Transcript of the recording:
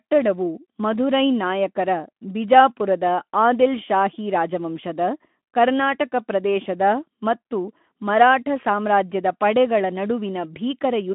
ಕಟ್ಟಡವು ಮಧುರೈ ನಾಯಕರ, ಬಿಜಾಪುರದ ಆದಿಲ್ ಶಾಹಿ ರಾಜವಂಶದ, ಕರ್ನಾಟಕ ಪ್ರದೇಶದ ಮತ್ತು ಮರಾಠ ಸಾಮ್ರಾಜ್ಯದ ಪಡೆಗಳ ನಡುವಿನ ಭೀಕರ